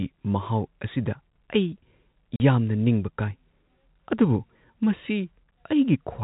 ꯃꯍꯥꯎ ꯑꯁꯤꯗ ꯑꯩ ꯌꯥꯝꯅ ꯅꯤꯡꯕ ꯀꯥꯏ ꯑꯗꯨꯕꯨ ꯃꯁꯤ ꯑꯩꯒꯤ